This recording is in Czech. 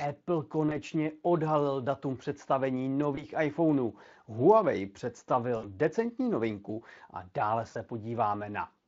Apple konečně odhalil datum představení nových iPhoneů. Huawei představil decentní novinku a dále se podíváme na